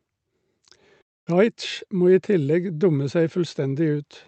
Raich må i tillegg dumme seg fullstendig ut.